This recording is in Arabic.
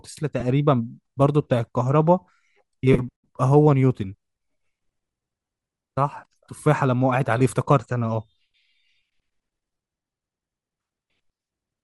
وتسلا تقريبا برضو بتاع الكهرباء يبقى هو نيوتن صح التفاحة لما وقعت عليه افتكرت انا اه